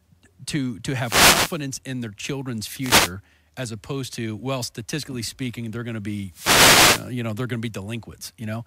to to have confidence in their children's future as opposed to well statistically speaking they're going to be uh, you know, they're going to be delinquents, you know?